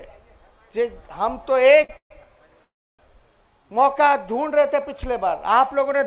हम तो एक मौका ढूंढ रहे थे पिछले बार आप लोगों ने